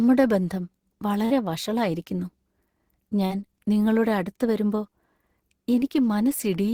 നമ്മുടെ ബന്ധം വളരെ വഷളായിരിക്കുന്നു. ഞാൻ നിങ്ങളുടെ അടുത്ത് വരുമ്പോ എനിക്ക് മനസ്സിടിയുകയാ.